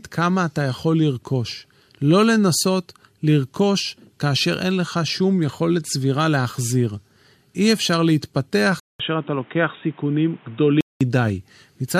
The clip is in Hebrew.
כמה אתה יכול לרכוש. לא לנסות לרכוש כאשר אין לך שום יכולת סבירה להחזיר. אי אפשר להתפתח כאשר אתה לוקח סיכונים גדולים מדי. מצד